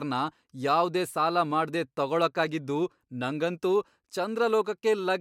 ಕಾರ್ನ ಯಾವ್ದೇ ಸಾಲ ಮಾಡ್ದೆ ತಗೊಳಕ್ಕಾಗಿದ್ದು ನಂಗಂತೂ ಚಂದ್ರಲೋಕಕ್ಕೇ